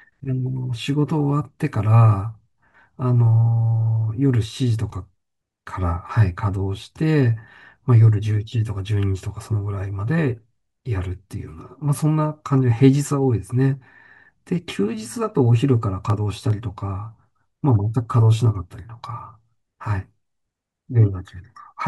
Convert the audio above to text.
あの仕事終わってから、あのー夜7時とかから、はい、稼働して、まあ、夜11時とか12時とかそのぐらいまでやるっていうような、まあ、そんな感じで平日は多いですね。で、休日だとお昼から稼働したりとか、まあ、全く稼働しなかったりとか、はい、夜が中とか。は